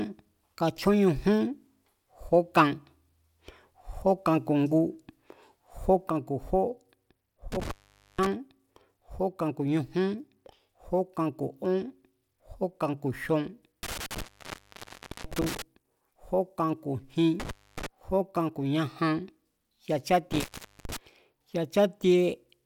katjíón ñujún, jókan, jókan ku̱ jngu, jókan ku̱ jó, jókan ku̱ ñujún, jókan ku̱ ón, jókan ku̱ jyon, jókan ku̱ jin, jókan ku̱ ñajan, yachátie,